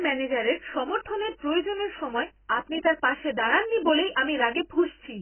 ম্যানেজারের সমর্থনের প্রয়োজনের সময় আপনি তার পাশে দাঁড়াননি বলেই আমি রাগে ফুঁসছি।